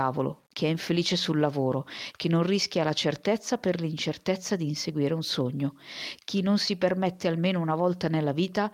tavolo, chi è infelice sul lavoro, chi non rischia la certezza per l'incertezza di inseguire un sogno, chi non si permette almeno una volta nella vita